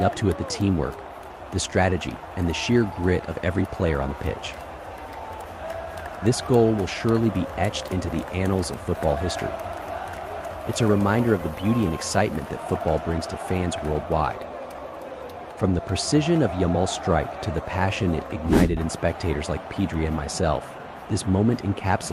up to it, the teamwork, the strategy, and the sheer grit of every player on the pitch. This goal will surely be etched into the annals of football history. It's a reminder of the beauty and excitement that football brings to fans worldwide. From the precision of Yamal's strike to the passion it ignited in spectators like Pedri and myself, this moment encapsulates